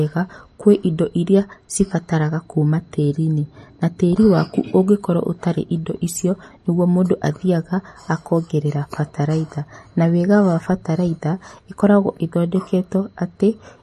wega kwĩ indo iria cibataraga kuma tĩri-inĩ, na tĩri waku ũngĩkorwo ũtarĩ indo icio, nĩrĩo mũndũ athiaga akongerera bataraitha na wega wa bataraitha ĩkoragwo ĩthondeketwo atĩ